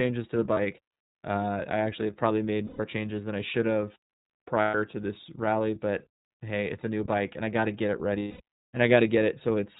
changes to the bike. Uh, I actually have probably made more changes than I should have prior to this rally, but hey, it's a new bike and I got to get it ready and I got to get it so it's